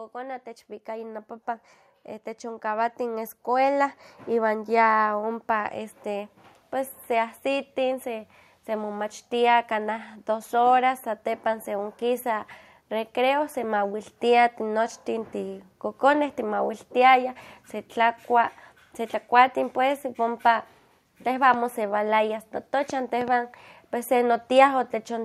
tikokoneh otechwikaya nopapan, techonkawatin escuela iwan ya ompa pues seahsitin se semomachtiah kanah dos horas iwan satepan se onkisa recreo semawiltia tinochtin tikokoneh, setlakua, setlakuatin pues ompa tehwan amo osewalaya asta tochan pues se notia